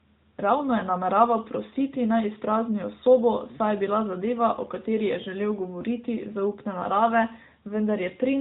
Ravno je nameraval prositi, naj izpraznijo sobo, saj je bila zadeva, o kateri je želel govoriti, zaupne narave, vendar je princ